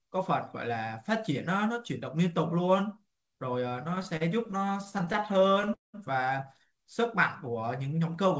có phần gọi là phát triển nó nó chuyển động liên tục luôn rồi ờ, nó sẽ giúp nó săn chắc hơn và sức mạnh của những nhóm cơ của